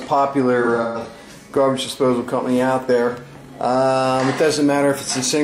popular uh, garbage disposal company out there. Um, it doesn't matter if it's